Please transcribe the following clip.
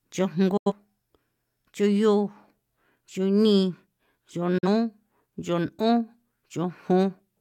Cho jngu, cho yu, cho ni, cho nu, cho n'on, cho jon,